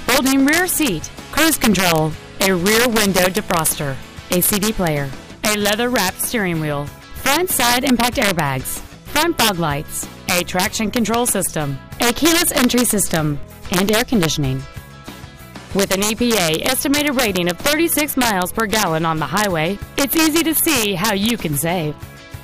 folding rear seat, cruise control, a rear window defroster, a CD player, a leather-wrapped steering wheel, front side impact airbags, front fog lights, a traction control system, a keyless entry system, and air conditioning. With an EPA estimated rating of 36 miles per gallon on the highway, it's easy to see how you can save.